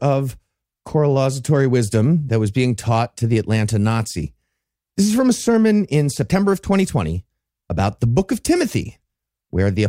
of correlatory wisdom that was being taught to the Atlanta Nazi. This is from a sermon in September of 2020 about the book of Timothy, where the